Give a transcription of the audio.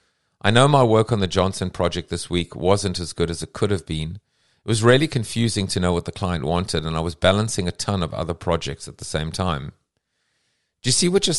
I know my work on the Johnson project this week wasn't as good as it could have been, it was really confusing to know what the client wanted, and I was balancing a ton of other projects at the same time. Do you see what just